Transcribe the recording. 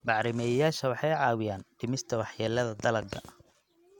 Bacrimiyeyaasha waxay caawiyaan dhimista waxyeelada dalagga.